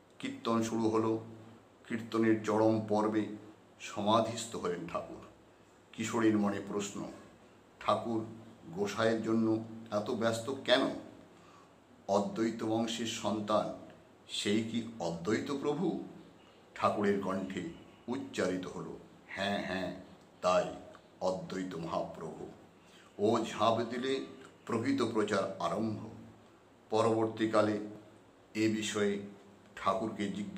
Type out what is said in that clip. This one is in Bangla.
কীর্তন শুরু হলো কীর্তনের চরম পর্বে সমাধিস্থ হলেন ঠাকুর কিশোরীর মনে প্রশ্ন ঠাকুর গোসাইয়ের জন্য এত ব্যস্ত কেন অদ্বৈত বংশের সন্তান সেই কি অদ্বৈত প্রভু ঠাকুরের কণ্ঠে উচ্চারিত হলো হ্যাঁ হ্যাঁ তাই অদ্বৈত মহাপ্রভু ও ঝাঁপ দিলে প্রকৃত প্রচার আরম্ভ পরবর্তীকালে এ বিষয়ে ঠাকুরকে